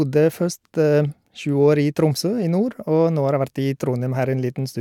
Bodde først sju år i Tromsø, i nord, og nå har jeg vært i Trondheim her en liten